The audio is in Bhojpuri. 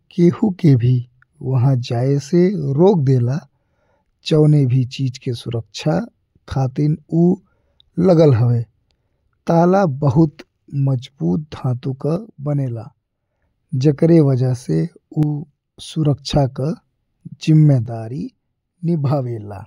केहु के भी वहाँ जाए से रोक देला जौने भी चीज के सुरक्षा खातिर ऊ लगल हवे ताला बहुत मजबूत धातु का बनेला जेकरे वजह से ऊ सुरक्षा का जिम्मेदारी निभावेला।